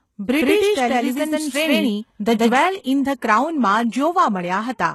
British television શ્રેણી the jewel in the ક્રાઉનમાં જોવા મળ્યા હતા.